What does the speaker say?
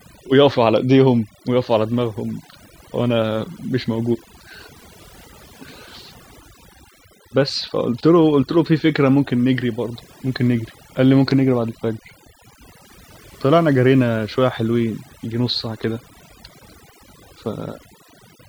ويقفوا على ايديهم ويقفوا على دماغهم وانا مش موجود بس فقلت له قلت له في فكره ممكن نجري برضه ممكن نجري قال لي ممكن نجري بعد الفجر طلعنا جرينا شويه حلوين يجي نص ساعه كده